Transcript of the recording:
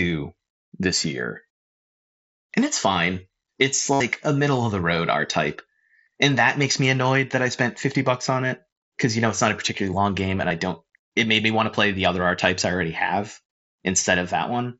Two this year, and it's fine. It's like a middle of the road R Type, and that makes me annoyed that I spent fifty bucks on it because you know it's not a particularly long game, and I don't. It made me want to play the other R types I already have instead of that one.